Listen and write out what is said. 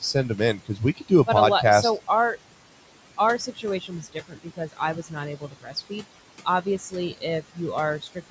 send them in because we could do a but podcast. A so our our situation was different because I was not able to breastfeed. Obviously, if you are strictly